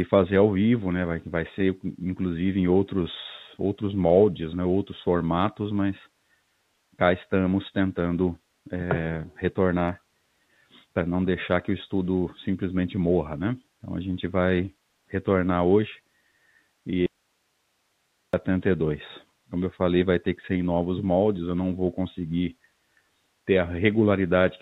fazer ao vivo, né? Vai, vai ser, inclusive, em outros, outros moldes, né? outros formatos, mas cá estamos tentando é, retornar para não deixar que o estudo simplesmente morra, né? Então a gente vai retornar hoje e 72. Como eu falei, vai ter que ser em novos moldes, eu não vou conseguir ter a regularidade que